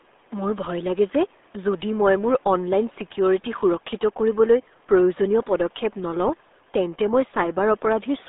মোৰ ভয় লাগে যে যদি মই মোৰ অনলাইন ছিকিউৰিটী সুৰক্ষিত কৰিবলৈ প্ৰয়োজনীয় পদক্ষেপ নলওঁ, তেন্তে মই চাইবাৰ অপৰাধীৰ